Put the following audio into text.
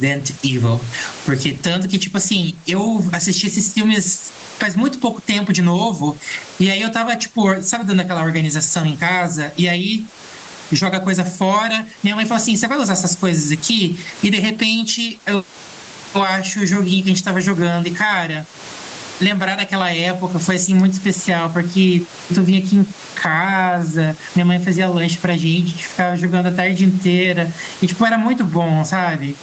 Evil. Porque tanto que, tipo assim, eu assisti esses filmes faz muito pouco tempo de novo. E aí eu tava, tipo, sabe, dando aquela organização em casa? E aí joga coisa fora. Minha mãe falou assim: você vai usar essas coisas aqui? E de repente eu acho o joguinho que a gente estava jogando. E cara, lembrar daquela época foi assim muito especial, porque tu vinha aqui em casa, minha mãe fazia lanche pra gente, a gente ficava jogando a tarde inteira. E tipo, era muito bom, sabe?